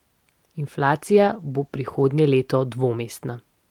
Inflacija bo prihodnje leto dvomestna.